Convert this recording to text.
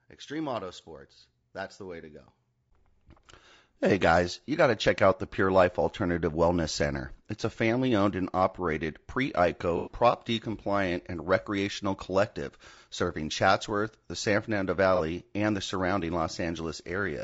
Extreme Auto Sports. That's the way to go. Hey guys, you got to check out the Pure Life Alternative Wellness Center. It's a family owned and operated pre ICO, Prop D compliant, and recreational collective serving Chatsworth, the San Fernando Valley, and the surrounding Los Angeles areas.